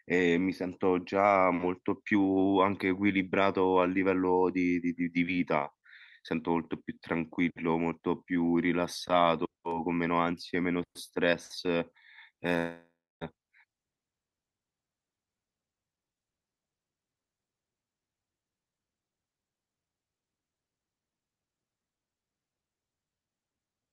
e mi sento già molto più anche equilibrato a livello di, di- di- di vita. Sento molto più tranquillo, molto più rilassato, con meno ansie, meno stress. Eh,